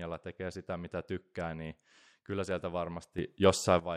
linjalla, tekee sitä mitä tykkää, niin kyllä sieltä varmasti jossain